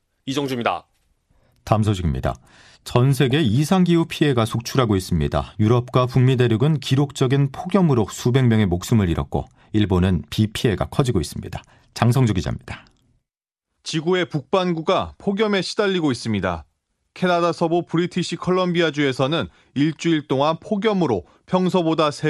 이정주입니다. 다음 소식입니다. 전 세계 이상기후 피해가 속출하고 있습니다. 유럽과 북미 대륙은 기록적인 폭염으로 수백 명의 목숨을 잃었고 일본은 비 피해가 커지고 있습니다. 장성주 기자입니다. 지구의 북반구가 폭염에 시달리고 있습니다. 캐나다 서부 브리티시 컬럼비아주에서는 일주일 동안 폭염으로 평소보다 3배